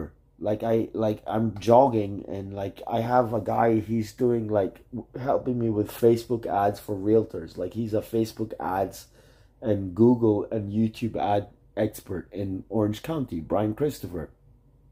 Like I like I'm jogging and like I have a guy he's doing like helping me with Facebook ads for realtors. Like he's a Facebook ads and Google and YouTube ad expert in Orange County, Brian Christopher